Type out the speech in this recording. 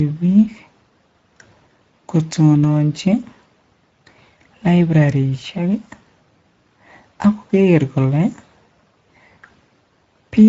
biik kotononchi librarishek ak koker kolee